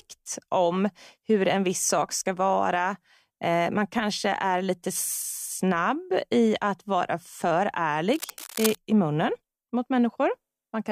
om hur en viss sak ska vara. Eh, man kanske är lite snabb i att vara för ärlig i, i munnen mot människor. Man